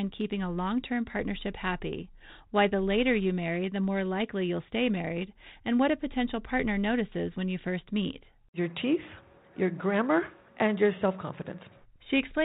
keeping a long term partnership happy, why the later you marry, the more likely you'll stay married, and what a potential partner notices when you first meet. Your teeth, your grammar, and your self confidence. She explains